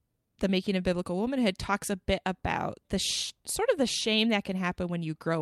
The Making of Biblical Womanhood, talks a bit about the sh- sort of the shame that can happen when you grow